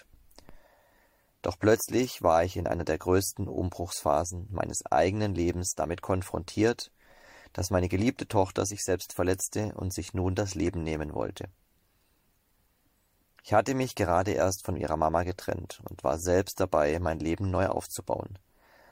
Doch plötzlich war ich in einer der größten Umbruchsphasen meines eigenen Lebens damit konfrontiert, dass meine geliebte Tochter sich selbst verletzte und sich nun das Leben nehmen wollte. Ich hatte mich gerade erst von ihrer Mama getrennt und war selbst dabei, mein Leben neu aufzubauen,